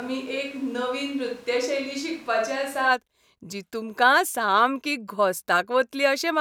आमी एक नवी नृत्य शैली शिकपाचे आसात जी तुमकां सामकी घोस्ताक वतली अशें